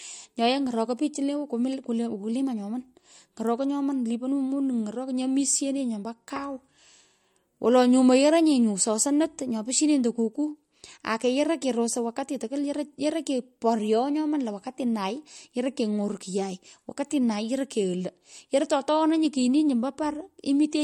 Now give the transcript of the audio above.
Nyo ye ngorokoi pich nyu le ukulima nyoman. Ny’orokoi nyoman liponunyi monuny, ng'orokinyi omiisyenenyi nyoman ombo kau. wolo moyoronye nyu sosonot nyo pushinenyi tukukuu ake yoroi kerosoi wakati tukwul. yoroi keporyeoi nyoman lo wakatinaoi yoroi kengor wakatinai yeroi kegh lo, yoroi ato tinaananyi kiyini nyu ambo par imiteny